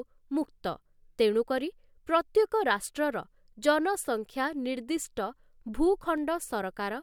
ମୁକ୍ତ ତେଣୁକରି ପ୍ରତ୍ୟେକ ରାଷ୍ଟ୍ରର ଜନସଂଖ୍ୟା ନିର୍ଦ୍ଦିଷ୍ଟ ଭୂଖଣ୍ଡ ସରକାର